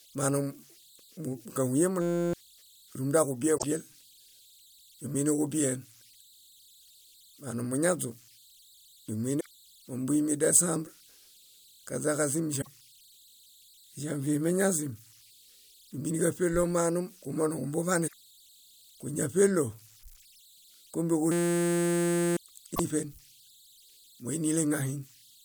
manum káhuyen mule, rúmunda kubiẽġuɭi, numuiniġubien. Manumuñaźũ, numuinieŝe, mombuinidesambr kaźaġazĩĵãvie. Ĵãvie meñazim, numumbuini káṗelo manum kumooġo nuġumbuḃaneŝe. Kúñaṗelo kómboġoĵen, íhiniṗen: moini íleŋahiŋ.